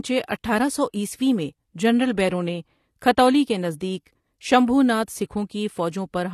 اٹھارہ سو عیسوی میں جنرل بیروں نے کھتولی کے نزدیک شمبھوناتھ سکھوں کی فوجوں پر